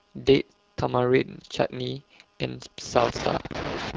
Date Tamarind Chutney and Salsa